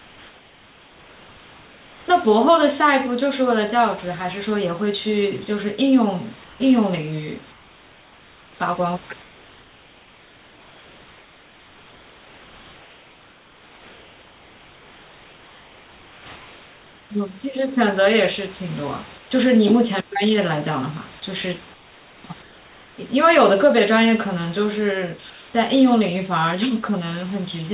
那博后的下一步就是为了教职，还是说也会去就是应用应用领域发光？嗯，其实选择也是挺多。就是你目前专业来讲的话，就是因为有的个别专业可能就是在应用领域反而就可能很局